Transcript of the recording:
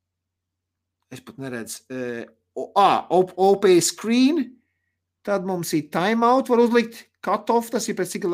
es pat neredzu, ah, OP screen, tad mums ir timeout var uzlikt, cut off, tas ir pēc cik